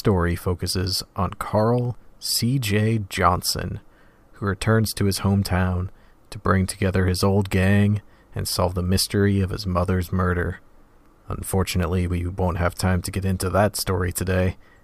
story focuses on Carl C.J. Johnson, who returns to his hometown to bring together his old gang and solve the mystery of his mother's murder. Unfortunately, we won't have time to get into that story today.